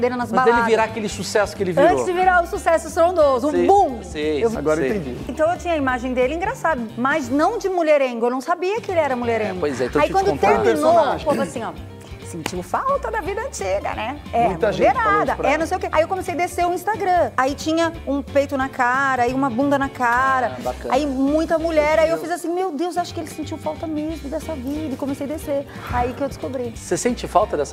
nas Mas baladas. ele virar aquele sucesso que ele virou. Antes de virar o sucesso estrondoso, um boom. Sim. eu, agora eu entendi. Então eu tinha a imagem dele engraçado, mas não de mulherengo. Eu não sabia que ele era mulherengo. É, pois é, então Aí quando te terminou, o povo assim, ó sentiu falta da vida antiga, né? É, Muita mulherada, é não sei o quê. Aí eu comecei a descer o Instagram. Aí tinha um peito na cara, aí uma bunda na cara. Ah, aí muita mulher. Aí eu fiz assim, meu Deus, acho que ele sentiu falta mesmo dessa vida. E comecei a descer. Aí que eu descobri. Você sente falta dessa